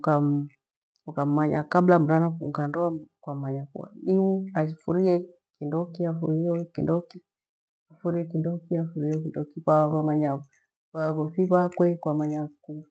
ukammanya kabra mrafunga ndoa kwa manya kui afurie kindoki afurie we kindomki kwamanya vaghusi vakwe, kwamanya ku